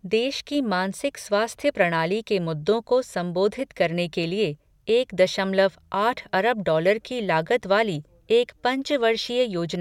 देश की मानसिक स्वास्थ्य प्रणाली के मुद्दों को संबोधित करने के लिए एक दशमलव आठ अरब डॉलर की लागत वाली एक पंचवर्षीय योजना